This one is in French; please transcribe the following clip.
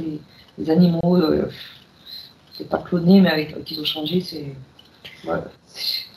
des, animaux, euh, c'est pas cloné mais avec, qu'ils ont changé, c'est. Ouais.